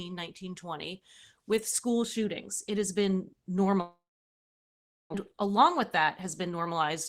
19, 20, with school shootings. It has been normalized. along with that has been normalized